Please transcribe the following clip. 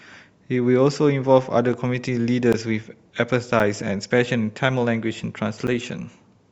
it will also involve other community leaders with expertise and in Tamil language and translation